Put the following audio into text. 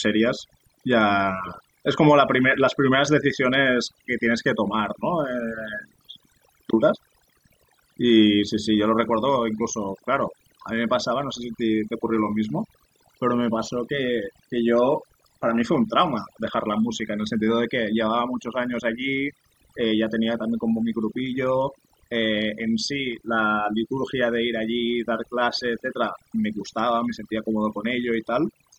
serias, ya es como la primer- las primeras decisiones que tienes que tomar, ¿no? Eh, duras. Y sí, sí, yo lo recuerdo incluso, claro, a mí me pasaba, no sé si te, te ocurrió lo mismo, pero me pasó que, que yo, para mí fue un trauma dejar la música, en el sentido de que llevaba muchos años allí, eh, ya tenía también como mi grupillo, eh, en sí la liturgia de ir allí, dar clase, etcétera, me gustaba, me sentía cómodo con ello y tal,